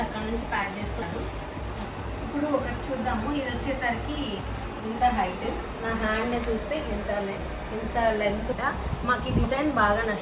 అక్కడ నుంచి ప్యాక్ చేసుకొని తీసుకొచ్చారు ఇప్పుడు ఒకటి చూద్దాము ఇది వచ్చేసరికి ఇంత హైట్ నా హ్యాండ్ చూస్తే లెంత్ ఇంత లెంత్ మాకు ఈ డిజైన్ బాగా